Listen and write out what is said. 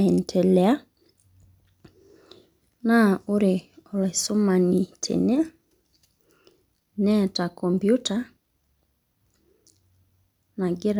aendelea, naa ore olasumani tene neeta computer nagira